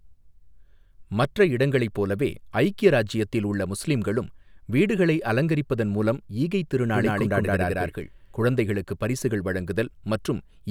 மற்ற இடங்களைப் போலவே, ஐக்கிய இராச்சியத்தில் உள்ள முஸ்லீம்களும் வீடுகளை அலங்கரிப்பதன் மூலம் ஈகைத் திருநாளைக் கொண்டாடுகிறார்கள், குழந்தைகளுக்கு பரிசுகள் வழங்குதல் மற்றும்